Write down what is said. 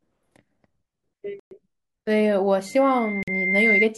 所以我希望你能有一个